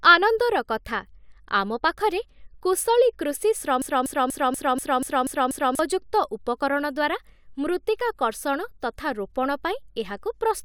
ଆନନ୍ଦର କଥା, ଆମ ପାଖରେ କୁଶଳୀ କୃଷି ଶ୍ରମିକ ଉପଯୁକ୍ତ ଉପକରଣ ଦ୍ୱାରା ମୃତ୍ତିକା କର୍ଷଣ ତଥା ରୋପଣ ପାଇଁ ଏହାକୁ